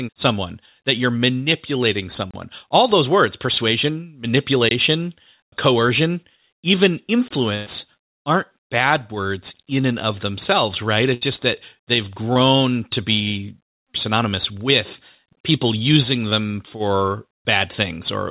someone, that you're manipulating someone. All those words, persuasion, manipulation, coercion, even influence aren't bad words in and of themselves, right? It's just that they've grown to be synonymous with people using them for bad things or,